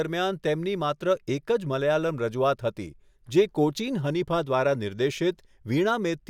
દરમિયાન તેમની માત્ર એક જ મલયાલમ રજૂઆત હતી, જે કોચીન હનીફા દ્વારા નિર્દેશિત વીણા